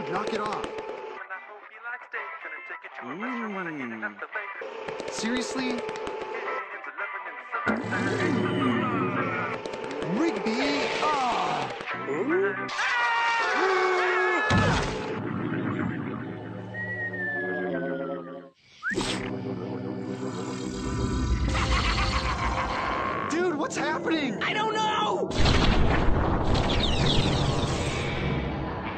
knock it off. Ooh. Seriously? Rigby! Oh. Dude, what's happening? I don't know!